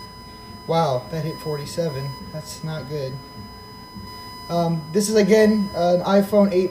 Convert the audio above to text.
Wow, that hit 47. That's not good. Um, this is again an iPhone 8